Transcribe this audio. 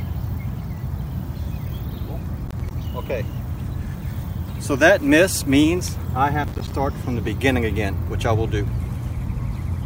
Okay. So that miss means I have to start from the beginning again, which I will do.